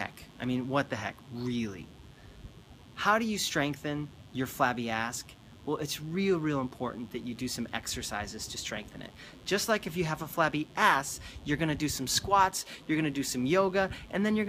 heck? I mean, what the heck, really? How do you strengthen your flabby ask well, it's real, real important that you do some exercises to strengthen it. Just like if you have a flabby ass, you're gonna do some squats, you're gonna do some yoga, and then you're